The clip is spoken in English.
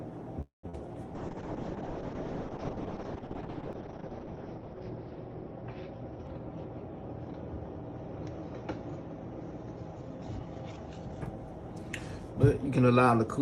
but you can allow them to cool